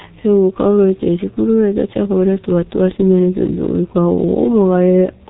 akau umogai